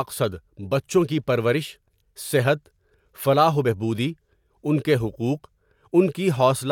مقصد بچوں کی پرورش، صحت، فلاح وبہبودی، ان کے حقوق، ان کی حوصلہ